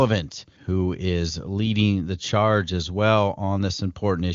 who is leading the charge as well on this important